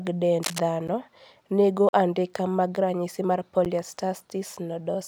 mag dend dhano nigo andika mag ranyisi mar polyarstertis nodosa